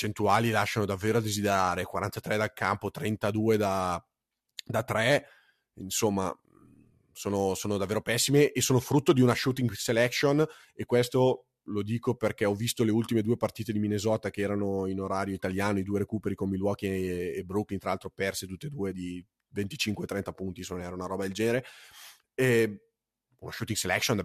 percentuali lasciano davvero a desiderare, 43 dal campo, 32 da, da 3, insomma sono, sono davvero pessime e sono frutto di una shooting selection e questo lo dico perché ho visto le ultime due partite di Minnesota che erano in orario italiano, i due recuperi con Milwaukee e, Brooklyn, tra l'altro perse tutte e due di 25-30 punti, se non era una roba del genere. E una shooting selection